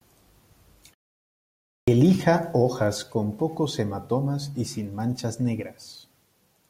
Elija hojas con pocos hematomas y sin manchas negras.